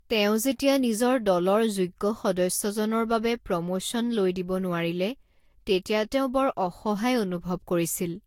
তেওঁ যেতিয়া নিজৰ দলৰ যোগ্য সদস্যজনৰ বাবে প্ৰমোচন লৈ দিব নোৱাৰিলে তেতিয়া তেওঁ বৰ অসহায় অনুভৱ কৰিছিল।